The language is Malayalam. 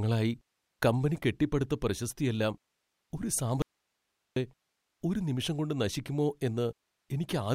വർഷങ്ങളായി കമ്പനി കെട്ടിപ്പടുത്ത പ്രശസ്തിയെല്ലാം ഒരു സാമ്പത്തിക ഒരു നിമിഷം കൊണ്ട് നശിക്കുമോ എന്ന് എനിക്ക്